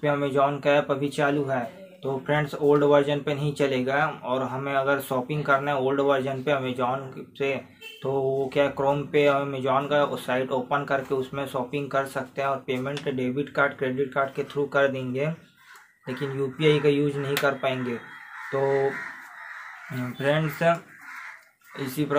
पर अमेजोन का ऐप अभी चालू है तो फ्रेंड्स ओल्ड वर्जन पे नहीं चलेगा और हमें अगर शॉपिंग करना है ओल्ड वर्जन पे अमेजोन से तो वो क्या क्रोम पे अमेजोन का साइट ओपन करके उसमें शॉपिंग कर सकते हैं और payment debit card credit card के थ्रू कर देंगे लेकिन यू का यूज नहीं कर पाएंगे तो फ्रेंड्स इसी